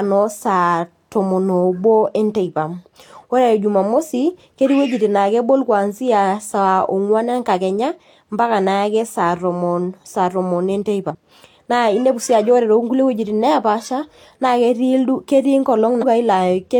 sa tomon oobo enteipa. Oore jumamosi, ketii iwuejitin naa kebol kwanzia saa ong'wan enkakenya mpaka naake saa tomon enteipa. Naa inepu sii aajo oore tonkulie wuejitin nepaasha, naa ketii ildukai